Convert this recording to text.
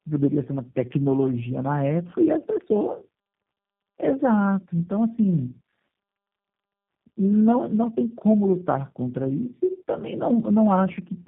poderia ser uma tecnologia na época, e as pessoas. Exato. Então, assim, não, não tem como lutar contra isso, e também não, não acho que